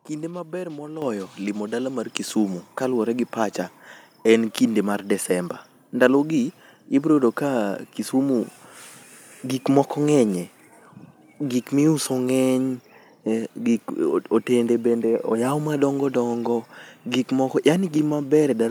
Kinde maber moloyo limo dala mar Kisumu, kaluore gi pacha, en kinde mar Desemba. Ndalo gi, ibro yudo ka Kisumu gik moko ng'enye, gik miuso ng'eny eh gik o otende bende oyau madongo dongo, gik moko yani gin maber e dala